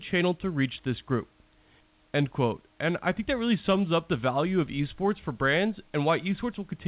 channel to reach this group. End quote. And I think that really sums up the value of esports for brands and why esports will continue